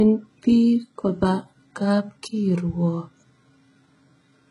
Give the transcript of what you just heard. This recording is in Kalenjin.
piik kopa kapkirwok.